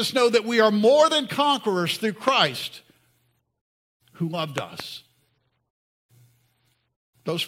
us know that we are more than conquerors through Christ who loved us. Those